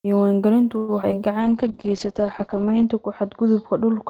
Diiwaangelintu waxay gacan ka geysataa xakamaynta ku xadgudubka dhulka.